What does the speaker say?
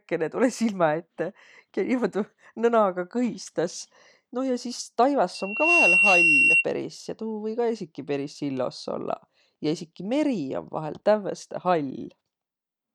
tulõ silmä ette, kiä niimuudu nõnaga kõhistas. No ja sis taivas om kah vahel hall peris. Tuu või kah esiki peris illos ollaq. Ja esiki meri om vahel tävveste hall.